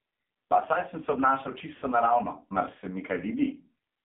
Pa saj sem se obnašal čisto naravno, mar se mi kaj vidi?